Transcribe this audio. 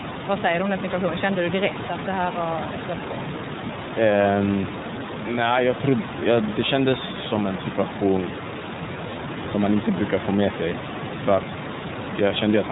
Vad säger du om den situationen? Kände du direkt att det här var ett rött kort? Um, nej, jag trodde, ja, det kändes som en situation som man inte brukar få med sig. För att jag kände att